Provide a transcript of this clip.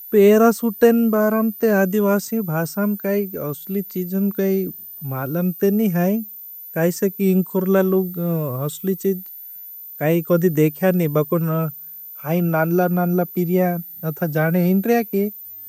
पेरा सुटेन बाराम ते आदिवासी भासाम काई असली चीजन काई मालंते नहीं है। काई से की इंखोरला लोग असली चीज काई कदी देखया नहीं। बाकों हैं नानला नानला पिरिया अथा जाने हिन रहे की।